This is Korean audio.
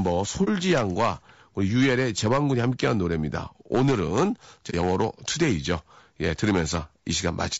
멤버 솔지양과 우리 UL의 제왕군이 함께한 노래입니다. 오늘은 제 영어로 투데이죠. 예, 들으면서 이 시간 마치도록